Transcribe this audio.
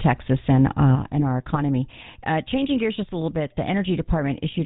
Texas and uh, and our economy. Uh, changing gears just a little bit, the Energy Department issued